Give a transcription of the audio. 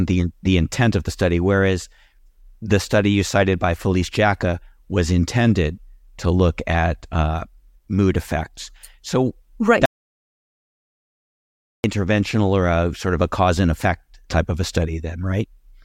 the the intent of the study. Whereas the study you cited by Felice Jacka was intended to look at uh, mood effects. So right. interventional or a sort of a cause and effect type of a study then, right?